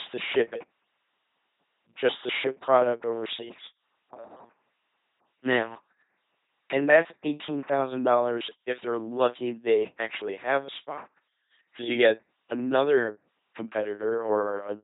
to ship it. Just to ship product overseas. Wow. Now, and that's $18,000 if they're lucky they actually have a spot cuz you get another competitor or a